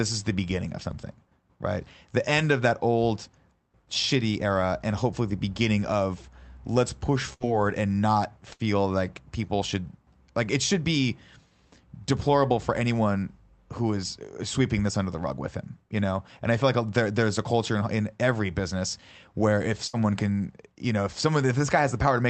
this is the beginning of something, right? The end of that old shitty era, and hopefully the beginning of let's push forward and not feel like people should like it should be deplorable for anyone who is sweeping this under the rug with him, you know? And I feel like there, there's a culture in, in, every business where if someone can, you know, if someone, if this guy has the power to make